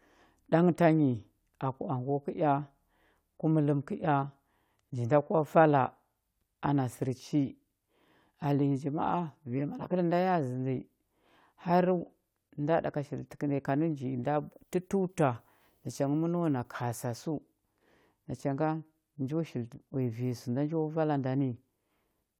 ɗang tanyi ku anguwa kəea ku mələm kəea nji nda kwa vala ana sər chi alenya nji ma a vanya malakə da da ya zəndi haru nda ɗaka shili təkənda nyi ka nji inda təuta nacha ngə məno a kasassu nacha ga njo shili uya vanya sə nda njo vala nda ni